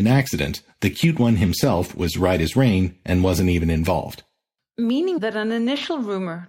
an accident, the cute one himself was right as rain and wasn't even involved. Meaning that an initial rumor,